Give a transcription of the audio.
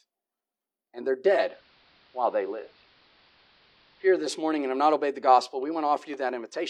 And they're dead while they live here this morning and have not obeyed the gospel, we want to offer you that invitation.